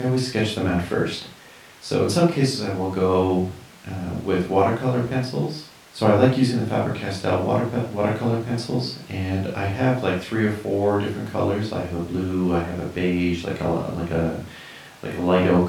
always sketch them out first. So in some cases, I will go uh, with watercolor pencils. So I like using the Faber-Castell water pe- watercolor pencils, and I have like three or four different colors. I have a blue, I have a beige, like a like a like a light